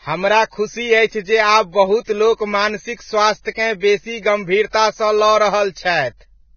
हमरा खुसी अछि जे आब बहुत लोक मानसिक स्वास्थ्यकेँ बेसी गम्भीरतासँ लऽ रहल छथि।